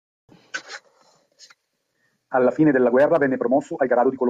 Alla fine della guerra venne promosso al grado di